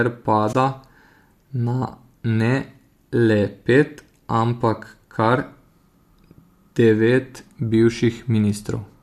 pada na ne le pet, ampak kar devet bivših ministrov.